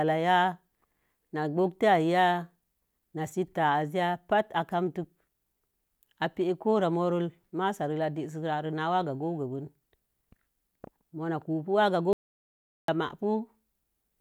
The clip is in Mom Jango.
gala'ya, na gwotiya i ya, na səta bətə a kamkik. A bekə kurah mo̱o̱re massaren gina waga gogwii gwben mo̱o̱ na kupu wa'ga gowii rare n mapu